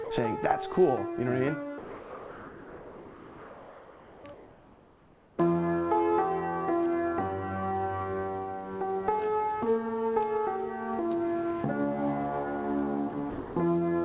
saying that's cool, you know what I mean?